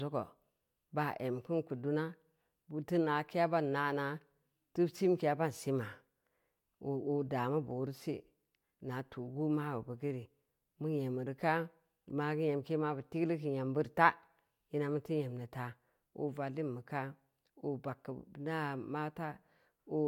baa em kin keu duua, teu na’keya ban na’naa, teu simkeya ban sima, nuu oo daa mu borru si, naa tu’ gu maabu bu geu re, mu nyemu reu kaa, maa geu nyemke mabeu ti geulu geu keu nyam beureu ta, ina muteu nyemmi taa, oo vallin mu ka, oo baggeu ina mata oo